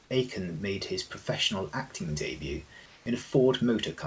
Aiken made his professional acting debut in a Ford Motor